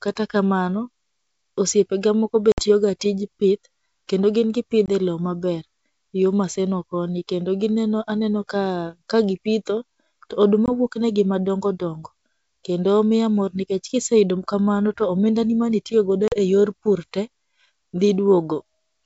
kata kamano, osiepe ga moko be tiyoga tij pith, kendo gin gipighe e lo maber, yo maseno koni, kendo gineno aneno kagipitho to oduma wuokne gi madongo dongo, kendo miya mor nikech kiseyudo kamano to omendani mane itiyogodo e yor pur te dhi duogo.